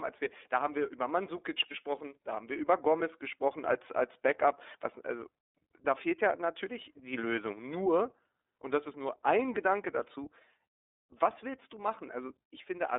als wir da haben wir über Mandzukic gesprochen, da haben wir über Gomez gesprochen als als Backup, was also da fehlt ja natürlich die Lösung. Nur und das ist nur ein Gedanke dazu, was willst du machen? Also ich finde